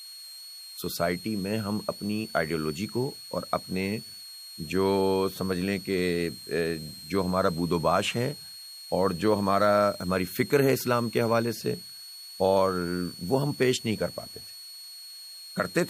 society में हम अपनी आइडियोलॉजी को और अपने जो समझ लें कि जो हमारा बूदोबाश है और जो हमारा हमारी फ़िक्र है इस्लाम के हवाले से और वो हम पेश नहीं कर पाते थे करते